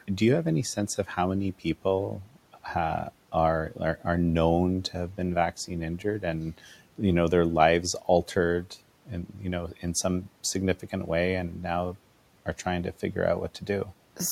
do you have any sense of how many people? are, are, are known to have been vaccine injured and you know their lives altered in you know in some significant way and now are trying to figure out what to do